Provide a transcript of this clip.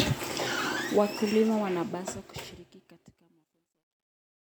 Wakulima wanapaswa kushiriki katika mafunzo ya kilimo.